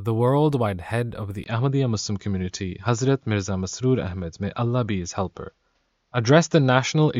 the worldwide head of the Ahmadiyya Muslim community, Hazrat Mirza Masroor Ahmad, may Allah be his helper, addressed the National